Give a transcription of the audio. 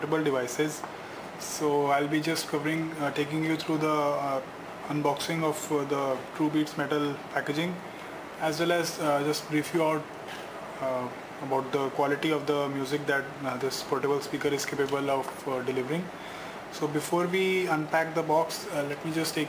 portable devices. So I'll be just covering, uh, taking you through the uh, unboxing of uh, the Trubeats Metal packaging as well as uh, just brief you out about the quality of the music that this portable speaker is capable of delivering. So before we unpack the box, uh, let me just take